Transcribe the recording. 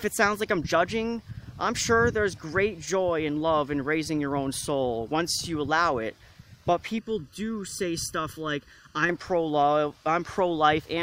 it sounds like I'm judging, I'm sure there's great joy and love in raising your own soul once you allow it. But people do say stuff like, I'm pro-life I'm pro -life and